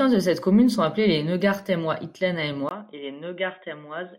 de cette commune sont appelés les Neugartheimois Ittlenheimois et les Neugartheimoises